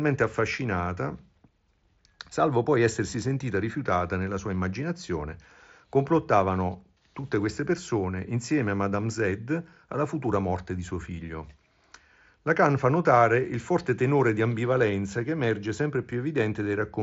affascinata, salvo poi essersi sentita rifiutata nella sua immaginazione. Complottavano tutte queste persone insieme a Madame Z alla futura morte di suo figlio. Lacan fa notare il forte tenore di ambivalenza che emerge sempre più evidente dai racconti